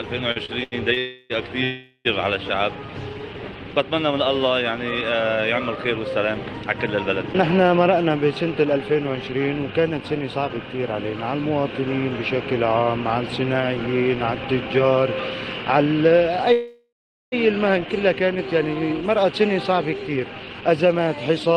2020 ضيقة كثير على الشعب بتمنى من الله يعني آه، يعمل خير والسلام على كل البلد نحن مرقنا بسنة 2020 وكانت سنة صعبة كثير علينا على المواطنين بشكل عام على الصناعيين على التجار على أي المهن كلها كانت يعني مرقت سنة صعبة كثير أزمات حصار